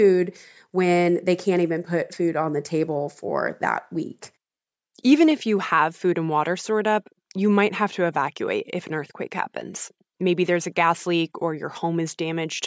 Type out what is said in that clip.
food when they can't even put food on the table for that week. Even if you have food and water stored up, you might have to evacuate if an earthquake happens. Maybe there's a gas leak or your home is damaged